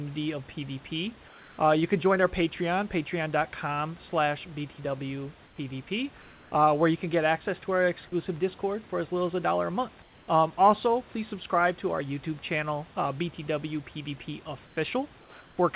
community of PvP, uh, you could join our Patreon, patreon.com slash BTWPvP, uh, where you can get access to our exclusive Discord for as little as a dollar a month. Um, also, please subscribe to our YouTube channel, uh, Official, for